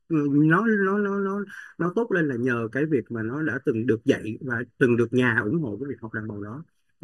ừ, nó nó nó nó nó tốt lên là nhờ cái việc mà nó đã từng được dạy và từng được nhà ủng hộ cái việc học đàn bầu đó